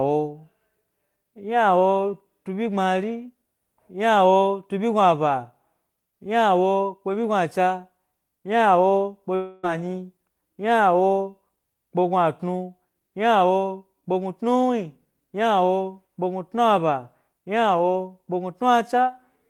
ynawo tubyi gbmari, ynawo tubyi gnuaba, ynawo kpe byi gnuacha, ynawo kpe anyi, ynawo kpe snuatnu, ynawo kpe gnu tnuwni, ynaw kpe gnu tnaba, ynawo kpe gnu tnacha,